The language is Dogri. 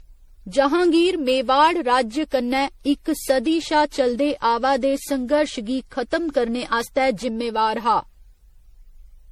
जहाँगीर मेवाड़ राज्य कन्नै इक सदी शा चलदे आवा दे संघर्श गी खत्म करने आस्तै जिम्मेवार हा।